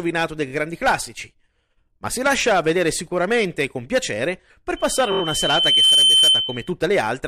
rovinato dei grandi classici. Ma si lascia vedere sicuramente e con piacere per passare una serata che sarebbe stata come tutte le altre